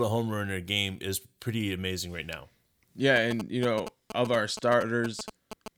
the run in their game is pretty amazing right now. Yeah, and you know of our starters,